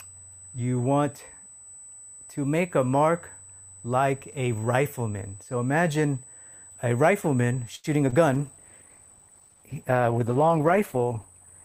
You want to make a mark like a rifleman. So imagine a rifleman shooting a gun uh, with a long rifle,